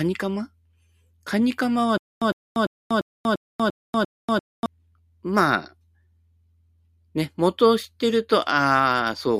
ニカマカニカマはまあ、ね、元を知ってると、ああ、そ